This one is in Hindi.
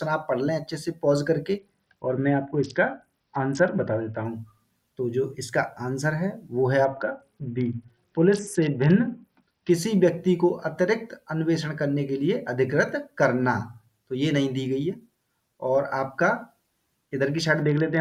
आप पढ़ लें अच्छे से पॉज करके और मैं आपको इसका आंसर बता देता हूँ तो जो इसका आंसर है वो है आपका बी पुलिस से भिन्न किसी व्यक्ति को अतिरिक्त अन्वेषण करने के लिए अधिकृत करना तो ये नहीं दी गई है और आपका इधर की शर्ट देख लेते